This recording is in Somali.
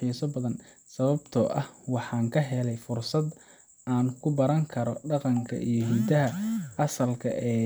xiiso badan sababtoo ah waxaan ka helay fursad aan ku baran karo dhaqanka iyo hidaha asalka ah